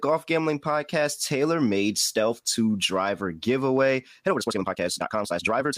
Golf Gambling Podcast TaylorMade Stealth 2 Driver Giveaway. Head over to sportsgamblingpodcast.com slash driver to